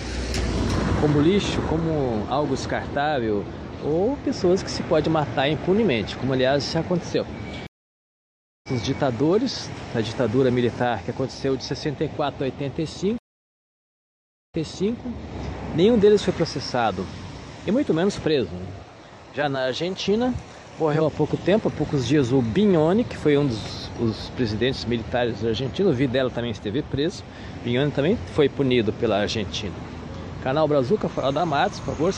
como lixo, como algo descartável ou pessoas que se pode matar impunemente, como aliás já aconteceu. nossos ditadores, a ditadura militar que aconteceu de 64 a 85, nenhum deles foi processado e muito menos preso. Já na Argentina, Morreu há pouco tempo, há poucos dias, o Bignone, que foi um dos os presidentes militares argentinos. O Videla também esteve preso. Bignone também foi punido pela Argentina. Canal Brazuca Foral da Matos, por favor, se